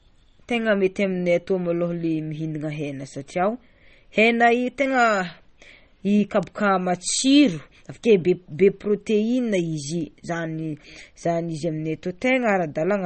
Tegna mety aminay tô malôha le mihinana hena satria o hena io tegna i kabaka matsiro avekeo be prôteina izy i zany zany izy aminay tô tegna ara-dalagna